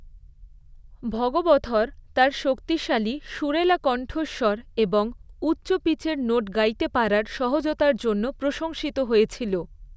ভগবথর তার শক্তিশালী, সুরেলা কন্ঠস্বর এবং উচ্চ পিচের নোট গাইতে পারার সহজতার জন্য প্রশংসিত হয়েছিল।